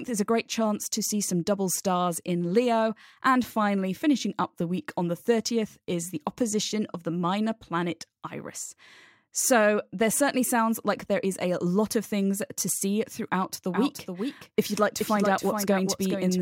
is a great chance to see some double stars in Leo. And finally, finishing up the week on the 30th is the opposition of the minor planet Iris. So, there certainly sounds like there is a lot of things to see throughout the week. If you'd like to find out what's going to be in the